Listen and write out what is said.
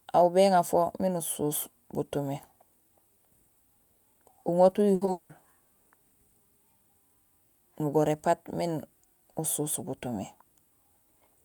aw béŋa fo miin usus butumi. Uŋoot uyuhohul, nugoor épaat miin usus butumi,